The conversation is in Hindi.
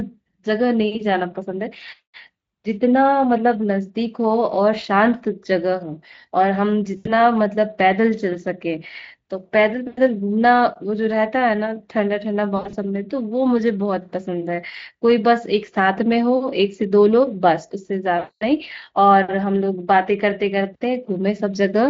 जगह नहीं जाना पसंद है जितना मतलब नजदीक हो और शांत जगह हो और हम जितना मतलब पैदल चल सके तो पैदल पैदल घूमना वो जो रहता है ना ठंडा ठंडा मौसम में तो वो मुझे बहुत पसंद है कोई बस एक साथ में हो एक से दो लोग बस उससे ज्यादा नहीं और हम लोग बातें करते करते घूमे सब जगह